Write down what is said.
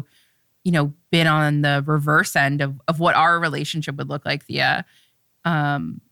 you know, been on the reverse end of of what our relationship would look like, Thea. Um